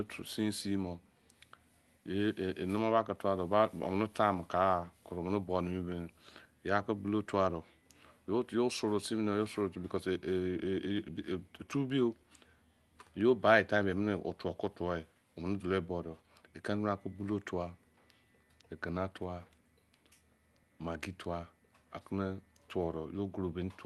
sin si mo ye nama ba ke tuwa de omene timo ca, ya bolou tuwa bo yo soro sin, yo bai time mene otuwu ke tuwuye ye omene gbli bo do, kene bra polo tuwa, egima tuwa, mappi tuwa ake ne, tuwu do me yo goro bani